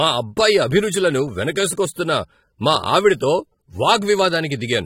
మా అబ్బాయి అభిరుచులను వెనకేసుకొస్తున్న మా ఆవిడతో వాగ్వివాదానికి దిగాను.